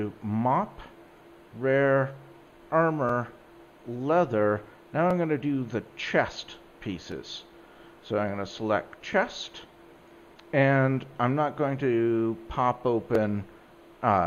mop, rare, armor, leather. Now I'm going to do the chest pieces. So I'm going to select chest and I'm not going to pop open